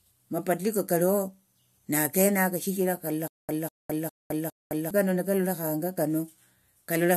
mapatiliko kaliho nakenaka shichira kalolekhanga kano nikalolekhanga kano